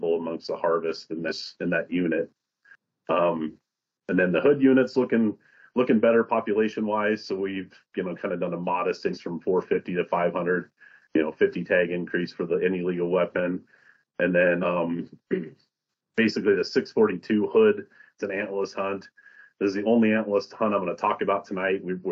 amongst the harvest in that those in that unit. Um, and then the hood units looking looking better population wise. So we've you know kind of done a modest from 450 to 500, you know 50 tag increase for the any legal weapon, and then um, basically the 642 hood. It's an antlerless hunt. This is the only antlerless hunt I'm going to talk about tonight. We, we're